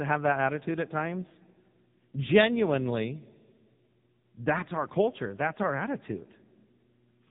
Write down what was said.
have that attitude at times, genuinely, that's our culture, that's our attitude.